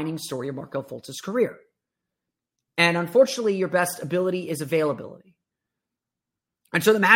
story of Markelle Fultz's career. And unfortunately, your best ability is availability. And so the Magic